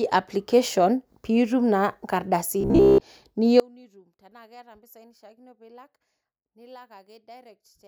application piitum naa nkardasini neiyieu nitum, tenaa keetae mpisai nilak, nilak ake te